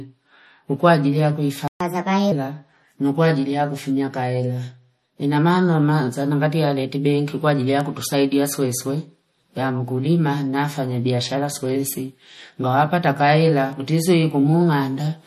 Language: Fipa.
nikwa ajili yakuifadhia na kaela ni kwa ajili ya kufinyaka ela ina maana nanza wakati neti benk i kw ajili yakutusaidia siosio ya mkulima nafanya biashala seis na apata kaela kuteze kumumanda